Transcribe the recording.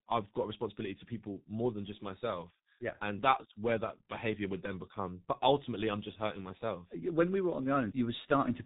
I've got a responsibility to people more than just myself. Yeah. And that's where that behavior would then become. But ultimately, I'm just hurting myself. When we were on the island, you were starting to